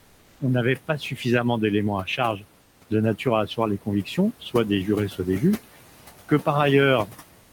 on n'avait pas suffisamment d'éléments à charge de nature à asseoir les convictions, soit des jurés, soit des juges, que par ailleurs,